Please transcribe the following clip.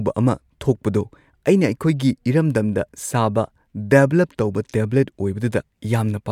ꯑꯃ ꯊꯣꯛꯄꯗꯣ ꯑꯩꯅ ꯑꯩꯈꯣꯏꯒꯤ ꯏꯔꯝꯗꯝꯗ ꯁꯥꯕ ꯗꯦꯕ꯭ꯂꯞ ꯇꯧꯕ ꯇꯦꯕ꯭ꯂꯦꯠ ꯑꯣꯏꯕꯗꯨꯗ ꯌꯥꯝꯅ